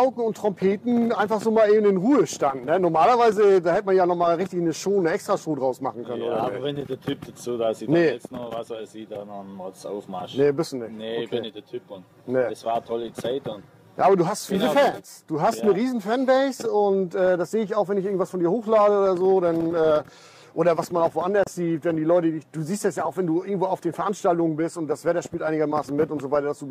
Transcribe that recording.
und Trompeten einfach so mal eben in den Ruhestand. Ne? Normalerweise, da hätte man ja nochmal richtig eine Show, eine extra Show draus machen können. Ja, oder aber wenn ich der Typ dazu dass ich nee. jetzt noch was ich da noch einen Mods aufmarsch. Nee, bist du nicht. Nee, okay. bin nicht der Typ. Und nee. Das war eine tolle Zeit. Und ja, aber du hast viele genau. Fans. Du hast ja. eine riesen Fanbase und äh, das sehe ich auch, wenn ich irgendwas von dir hochlade oder so, dann. Äh, oder was man auch woanders sieht, wenn die Leute, du siehst das ja auch, wenn du irgendwo auf den Veranstaltungen bist und das Wetter spielt einigermaßen mit und so weiter, dass du